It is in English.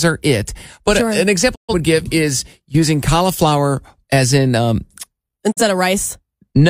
are it, but sure. a, an example would give is using cauliflower as in um, instead of rice.